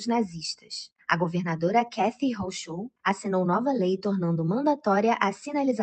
nazistas? A governadora Kathy Hochul assinou nova lei tornando mandatória a sinalização